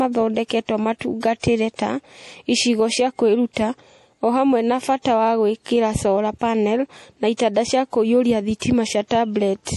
mathondeketwo matungatĩre ta "cicigo cia kwĩruta" o hamwe na bata wa gwĩkĩra solar panel na itanda cia kũiyũria thitima cia tablet.